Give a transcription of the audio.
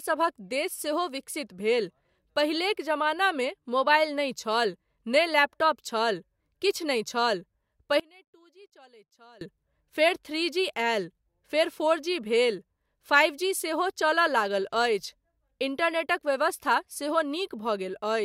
हमरसभक देश सेहो विकसित भेल, पहिलेक जमानामे मोबाइल नहि छल, नहि लैपटॉप छल, किछु नहि छल, पहिने टू जी चलैत छल, फेर थ्री जी आयल, फेर फोर जी भेल, फाइव जी सेहो चलय लागल अछि, इन्टरनेटक व्यवस्था सेहो नीक भऽ गेल अछि।